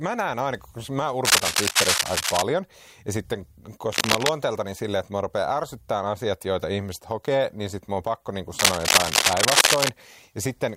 Mä näen aina, kun mä urpotan Twitterissä aika paljon ja sitten koska mä luonteeltani silleen, että mä rupean ärsyttämään asiat, joita ihmiset hokee, niin sitten mä oon pakko niin sanoa jotain päinvastoin. Ja sitten